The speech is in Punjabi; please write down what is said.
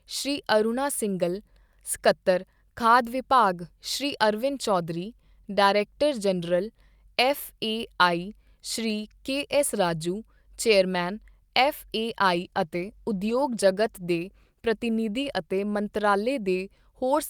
ਸ਼੍ਰੀ ਅਰੁਣਾ ਸਿੰਘਲ, ਸਕੱਤਰ, ਖਾਦ ਵਿਭਾਗ, Shri Arvind Chaudhary, director general, FAI, Shri K S Raju, chairman, FAI ਅਤੇ ਉਦਯੋਗ ਜਗਤ ਦੇ ਪ੍ਰਤੀਨਿਧੀ ਅਤੇ ਮੰਤਰਾਲੇ ਦੇ ਹੋਰ